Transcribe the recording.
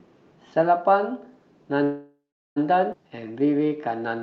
Sellapan Nandan and Vivekananda